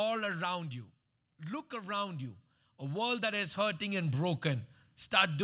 all around you. Look around you. A world that is hurting and broken. Start